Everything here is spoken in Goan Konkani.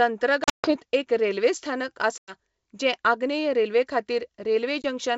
संत्रगाछींत एक रेल्वे स्थानक आसा जें आग्नेय रेल्वेखातीर रेल्वे जंक्शन